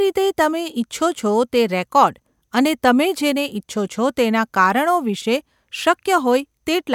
રીતે, તમે ઇચ્છો છો તે રેકોર્ડ અને તમે જેને ઇચ્છો છો તેના કારણો વિશે શક્ય હોય તેટલા